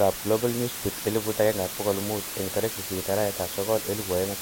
up Glabal newsbeat 1500 08/09/2017